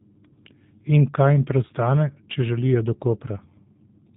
In kaj jim preostane, če želijo do Kopra?